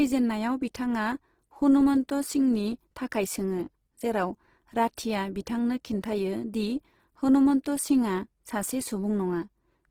फैजेन्नायाव, बिथाङा हनुमन्त सिंहनि थाखाय सोङो, जेराव राठीया बिथांनो खिन्थायो दि हनुमन्त सिंहआ सासे सुबुं नङा,